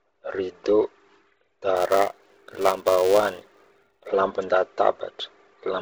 ridô, dara, lambahoany, lambandatabatra,